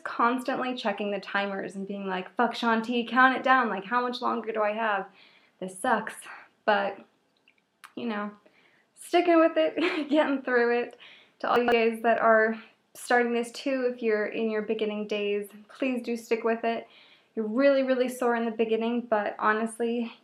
constantly checking the timers and being like, fuck Shaun T, count it down. Like, how much longer do I have? This sucks. But, you know, sticking with it, getting through it. To all you guys that are starting this too if you're in your beginning days. Please do stick with it. You're really, really sore in the beginning, but honestly,